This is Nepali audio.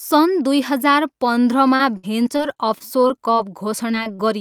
सन् दुई हजार पन्ध्रमा भेन्चर अफसोर कप घोषणा